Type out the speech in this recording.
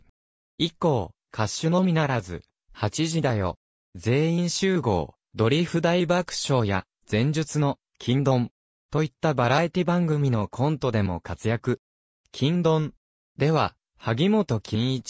以降、歌手のみならず、8時だよ。全員集合、ドリフ大爆笑や、前述の、金丼。といったバラエティ番組のコントでも活躍。金丼、では、萩本欽一